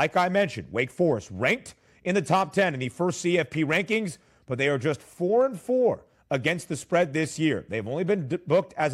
Like I mentioned, Wake Forest ranked in the top 10 in the first CFP rankings, but they are just 4 and 4 against the spread this year. They've only been d- booked as